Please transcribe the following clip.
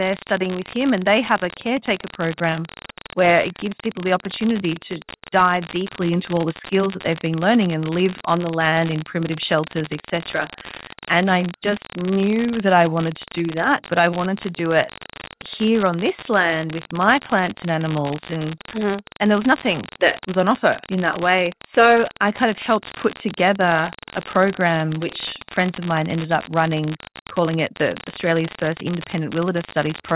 there studying with him, and they have a caretaker program where it gives people the opportunity to dive deeply into all the skills that they've been learning and live on the land in primitive shelters, etc. And I mm. just knew that I wanted to do that, but I wanted to do it here on this land with my plants and animals and mm-hmm. and there was nothing that was on offer in that way so i kind of helped put together a program which friends of mine ended up running, calling it the Australia's first independent wilderness studies